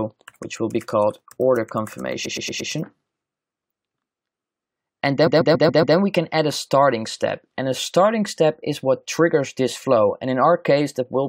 which will be called order confirmation. And then we can add a starting step. And a starting step is what triggers this flow. And in our case, that will